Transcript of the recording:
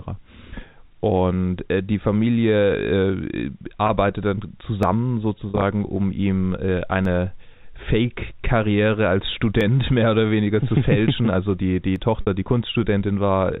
Und äh, die Familie äh, arbeitet dann zusammen sozusagen, um ihm äh, eine Fake-Karriere als Student mehr oder weniger zu fälschen. Also die, die Tochter, die Kunststudentin war,